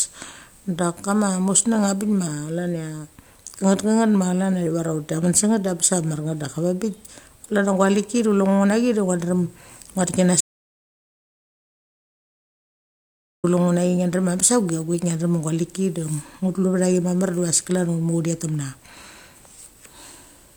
Daka ma museng abik ma chlan ia chenet kenet ma chlan a ithur cha undeman che nget de bes a mar nget daka a veng bik klan a gualiki du ngia drem ngia tikina chue ngo ngu nachi ngia drem abes a guachaguaik ngia drem a gualiki de ngu telu va chi mamar va sik klan unmo un det tamna.